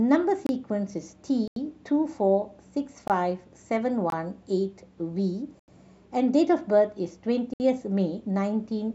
number sequence is T two four six five seven one eight V and date of birth is twenteith May nineteen